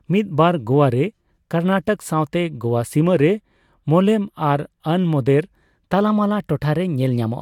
ᱢᱤᱫ ᱵᱟᱨ ᱜᱳᱣᱟ ᱨᱮ ᱠᱚᱨᱱᱟᱴᱚᱠ ᱥᱟᱣᱛᱮ ᱜᱳᱣᱟ ᱥᱤᱢᱟᱹᱨᱮ ᱢᱳᱞᱮᱢ ᱟᱨ ᱟᱱᱢᱳᱫᱮᱨ ᱛᱟᱞᱟᱢᱟᱞᱟ ᱴᱚᱴᱷᱟ ᱨᱮ ᱧᱮᱞ ᱧᱟᱢᱚᱜᱼᱟ